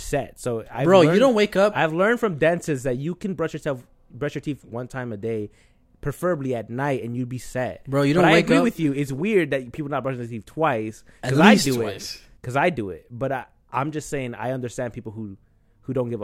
set. So I bro, learned, you don't wake up. I've learned from dentists that you can brush yourself, brush your teeth one time a day, preferably at night, and you'd be set. Bro, you don't. But wake I agree up. with you. It's weird that people not brushing their teeth twice because I do twice. it. Because I do it, but I, I'm just saying I understand people who who don't give a